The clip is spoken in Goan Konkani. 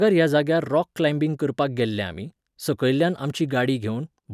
ह्या जाग्यार रॉक क्लायबिंग करपाक गेल्ले आमी, सकयल्ल्यान आमची गाडी घेवन,